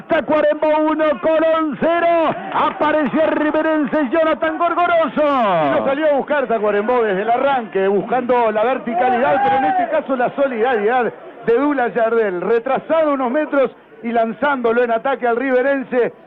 Tacuarembó 1, Colón 0. Apareció el riverense Jonathan Gorgoroso. No salió a buscar Tacuarembó desde el arranque, buscando la verticalidad, pero en este caso la solidaridad de Dula Yardel, retrasado unos metros y lanzándolo en ataque al riverense